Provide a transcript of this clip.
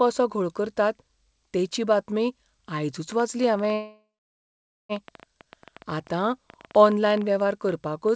कसो घोळ करतात तेची बातमी आयजूच वाचली हांवें, आतां ऑनलायन वेव्हार करपाकच भंय दिसता म्हाका.